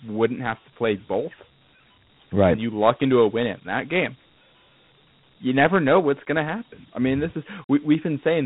wouldn't have to play both. Right. And you luck into a win in that game. You never know what's going to happen. I mean, this is we, we've been saying